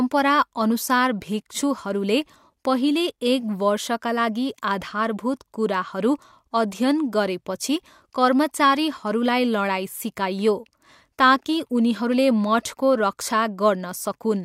परम्पराअनुसार, भिक्षुहरूले पहिले एक वर्षका लागि आधारभूत कुराहरू अध्ययन गरेपछि कर्मचारीहरूलाई लडाइँ सिकाइयो, ताकि उनीहरूले मठको रक्षा गर्न सकून्।